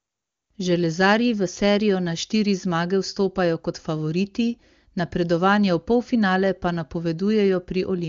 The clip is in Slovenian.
Železarji v serijo na štiri zmage vstopajo kot favoriti, napredovanje v polfinale pa napovedujejo pri